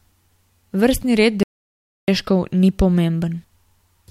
Vrstni red dosežkov ni pomemben.